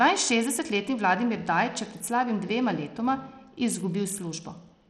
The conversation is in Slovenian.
Dvainšestdesetletni Vladimir Dajč je pred slabima dvema letoma izgubil službo.